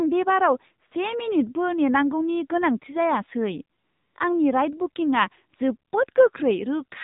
बे बाराव से मिनिटबो नेनांगौनि गोनांथि जायासै। आंनि राइड बुकिंआ जोबोद गोख्रै रोखा